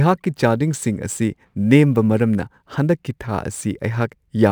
ꯑꯩꯍꯥꯛꯀꯤ ꯆꯥꯗꯤꯡꯁꯤꯡ ꯑꯁꯤ ꯅꯦꯝꯕ ꯃꯔꯝꯅ ꯍꯟꯗꯛꯀꯤ ꯊꯥ ꯑꯁꯤ ꯑꯩꯍꯥꯛ